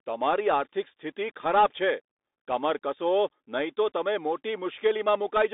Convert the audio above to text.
તમારી આર્થિક સ્થિતિ ખરાબ છે! કમર કસો, નહીં તો તમે મોટી મુશ્કેલીમાં મુકાઈ